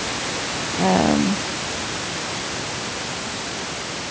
Ja.